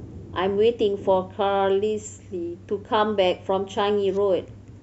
I'm waiting for Carlisle to come back from Changi Road